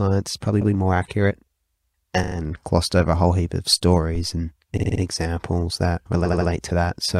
science, probably more accurate, and glossed over a whole heap of stories and examples that relate to that. So